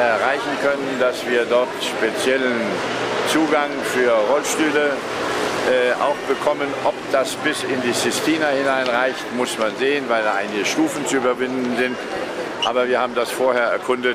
erreichen können, dass wir dort speziellen Zugang für Rollstühle äh, auch bekommen. Ob das bis in die Sistina hineinreicht, muss man sehen, weil da einige Stufen zu überwinden sind. Aber wir haben das vorher erkundet.